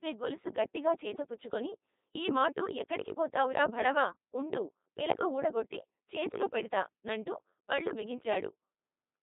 ఆపే గొలుసు గట్టిగా చేతపుచ్చుకొని ఈమాటు ఎక్కడికి పోతావురా భడవా ఉండు పిలక ఊడగొట్టి, చేతులో పెడతా, నంటూ, పళ్లు బిగించాడు.